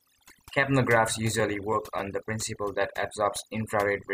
Capnographs usually work on the principle that absorbs infrared